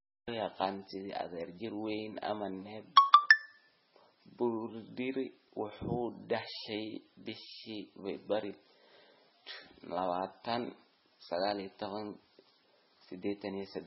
Loo yaqaan sidii adhijir weyn ama nebi, Budiri wuxuu dhashey bishii Febraayo 20, 1983.